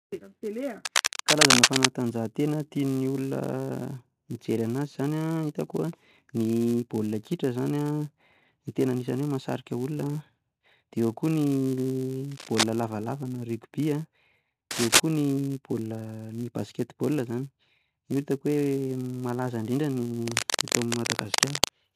Ny karazana fanatanjahatena tian'ny olona mijery an'azy zany an, ny hitako an, ny baolina kitra izany an, dia tena anisany hoe mahasarika olona, dia eo koa ny baolina lavalava na ny rugby an, dia eo koa ny baolina basketball zany, ireo hitako hoe malaza indrindra raha eto Madagasikara.